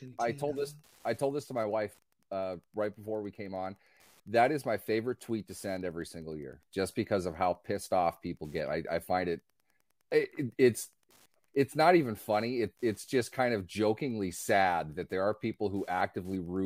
I, told this I told this to my wife uh, right before we came on. That is my favorite tweet to send every single year, just because of how pissed off people get. I, I find it, it, it's it's not even funny. It, it's just kind of jokingly sad that there are people who actively root